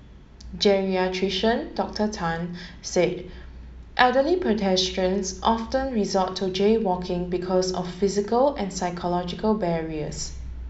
geriatrician Doctor Tan said elderly pedestrians often resort to jaywalking because of physical and psychological barriers